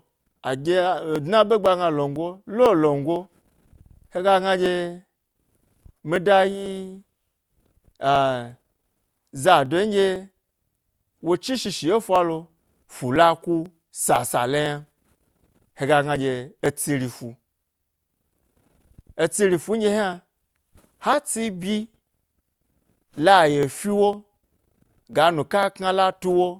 agihe a dua he ɓe gbe agna longo, lo, longo hega gna ɗye mida yi a zado nɗye wo chni shishi efalo fula ku sasale yna hega gna ɗye, etsi rifu, etsi rifu nɗye hna ha tsi bi la eye fi wo la nuka kna la tuwo